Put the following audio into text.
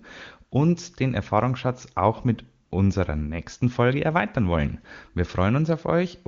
und den Erfahrungsschatz auch mit unserer nächsten Folge erweitern wollen. Wir freuen uns auf euch